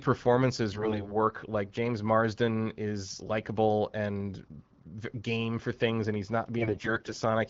performances really work. Like James Marsden is likable and v- game for things, and he's not being a jerk to Sonic.